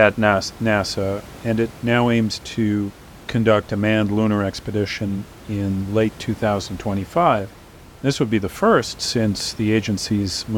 at NASA, and it now aims to conduct a manned lunar expedition in late 2025. This would be the first since the agency's